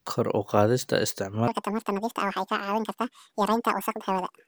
Kor u qaadista isticmaalka tamarta nadiifta ah waxay ka caawin kartaa yareynta wasakheynta hawada.